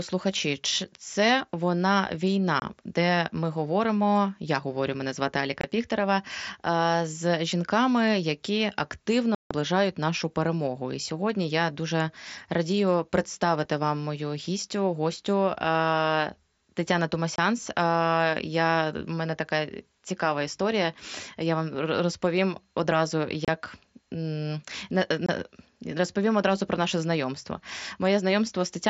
радіослухачі. Це вона війна, де ми говоримо. Я говорю, мене звати Аліка Піхтерева, з жінками, які активно наближають нашу перемогу. І сьогодні я дуже радію представити вам мою гістю, гостю Тетяна Томасянс. Я в мене така цікава історія. Я вам розповім одразу, як. Розповім одразу про наше знайомство. Моє знайомство з